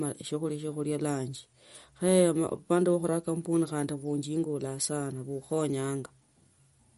shiokhulia shia khulia lunch. Khe upande wa khuraka amapwonj khandi kanjingula sana ikhonyanga.